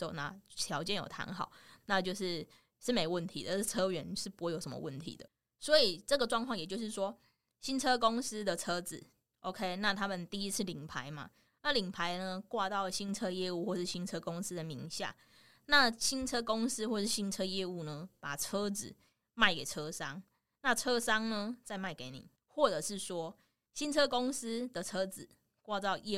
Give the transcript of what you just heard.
受，那条件有谈好，那就是是没问题的，车源是不会有什么问题的。所以这个状况也就是说，新车公司的车子 OK，那他们第一次领牌嘛。那领牌呢，挂到新车业务或是新车公司的名下。那新车公司或是新车业务呢，把车子卖给车商。那车商呢，再卖给你，或者是说，新车公司的车子挂到业